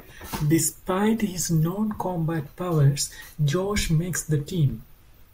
Despite his non-combat powers, Josh makes the team.